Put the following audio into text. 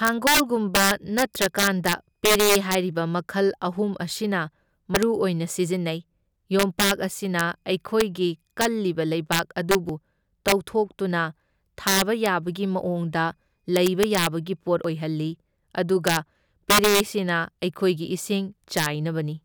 ꯊꯥꯡꯒꯣꯜꯒꯨꯝꯕ ꯅꯠꯇ꯭ꯔꯀꯥꯟꯗ ꯄꯦꯔꯦ ꯍꯥꯏꯔꯤꯕ ꯃꯈꯜ ꯑꯍꯨꯝ ꯑꯁꯤꯅ ꯃꯔꯨꯑꯣꯏꯅ ꯁꯤꯖꯤꯟꯅꯩ, ꯌꯣꯝꯄꯥꯛ ꯑꯁꯤꯅ ꯑꯩꯈꯣꯏꯒꯤ ꯀꯜꯂꯤꯕ ꯂꯩꯕꯥꯛ ꯑꯗꯨꯕꯨ ꯇꯧꯊꯣꯛꯇꯨꯅ ꯊꯥꯕ ꯌꯥꯕꯒꯤ ꯃꯑꯣꯡꯗ ꯂꯩꯕ ꯌꯥꯕꯒꯤ ꯄꯣꯠ ꯑꯣꯏꯍꯜꯂꯤ, ꯑꯗꯨꯒ ꯄꯦꯔꯦꯁꯤꯅ ꯑꯩꯈꯣꯏꯒꯤ ꯏꯁꯤꯡ ꯆꯥꯏꯅꯕꯅꯤ꯫